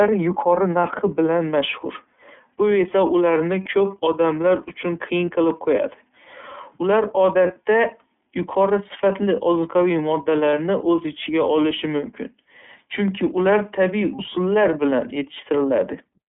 yuqori narxi bilan mashhur, bu esa ularni ko'p odamlar uchun qiyin qilib qo'yadi. Ular odatda yuqori sifatli ozuqaviy moddalarni o'z ichiga olishi mumkin, chunki ular tabiiy usullar bilan yetishtiriladi.